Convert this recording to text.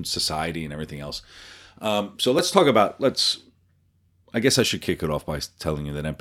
society and everything else. Um, so let's talk about let's. I guess I should kick it off by telling you that